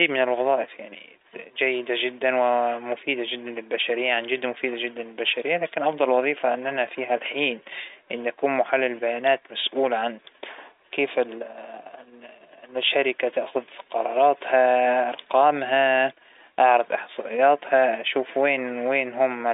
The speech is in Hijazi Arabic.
لو إنه يكره هذى الوظيفة، إنه لو أتعلمها زين خلاص، أعتقد إنه نجح فيها بنسبة كبيرة